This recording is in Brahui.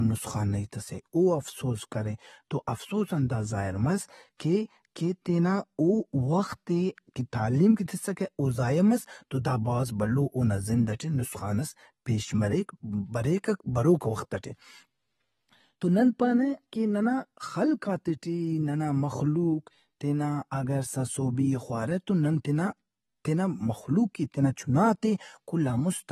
نسخان نا ہیتس اے اوافسوزکرے۔ تو افسوزان دا ظاہر مس کہ کہ تینا او وخت ئے کہ تعلیم کہ تسکہ دا ضائع مس تو بھاز بھلو اونا زند ئٹے نسخان ئس پیش مریک، بریکک بروکا وخت ئٹے۔ تو نن پانہ کہ ننا خلقاتےٹے ننا مخلوق تینا اگہ سرسہبی ئے خوارہ تو ننا تینا مخلوق ئے تینا چُنات ئے کل آن مُست